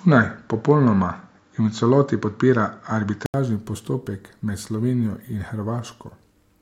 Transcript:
Dunaj popolnoma in v celoti podpira arbitražni postopek med Slovenijo in Hrvaško.